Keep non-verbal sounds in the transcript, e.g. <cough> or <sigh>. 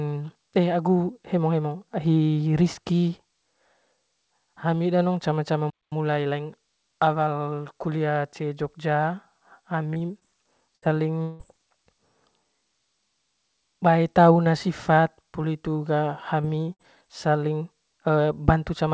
ehh hemong hemong hi riski hami danong cama cama mulai dari awal lukia cee jogja ami bae taung <unintelligible> sifat hami saling bantu cama